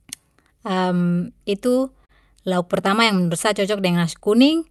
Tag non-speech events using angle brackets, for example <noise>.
<hesitation> itu lauk pertama yang menurut sa cocok deng nasi kuning